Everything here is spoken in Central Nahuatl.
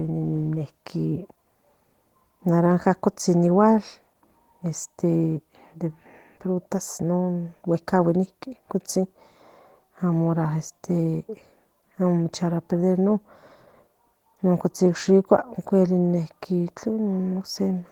un naranja cotsim igual frutas guecagui cutsin amo chraperder no no cotsim shicue ocuel